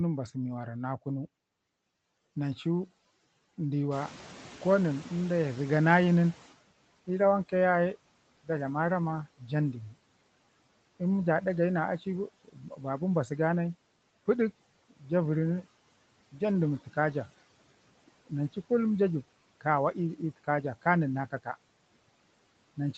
mbasu mi wara na kunu nan lu ndiwa ko nən inde zəganayu nin ii rawanke yaye da dlama rama jan dəmi. In ja ɗa yayi na aci ba bi mbasu ganai pədək ja vəru nin jan dəmi təka ja, nan lu kullum ja jib kawa itəka ja ka nin kaka, nan cu